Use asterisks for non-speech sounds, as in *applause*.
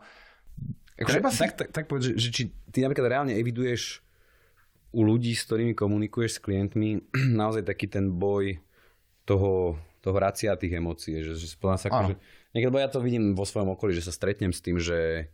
Akože treba si... tak, tak, tak povedz, že, že či ty napríklad reálne eviduješ u ľudí, s ktorými komunikuješ s klientmi, *clears throat* naozaj taký ten boj toho, toho racia a tých emócií. Že, že sa ako, že, niekedy, ja to vidím vo svojom okolí, že sa stretnem s tým, že